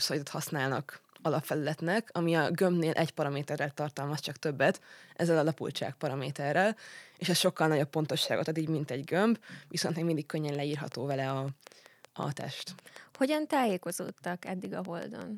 ellipszoidot használnak alapfelületnek, ami a gömbnél egy paraméterrel tartalmaz csak többet, ezzel a lapultság paraméterrel, és ez sokkal nagyobb pontosságot ad így, mint egy gömb, viszont még mindig könnyen leírható vele a, a test. Hogyan tájékozódtak eddig a Holdon?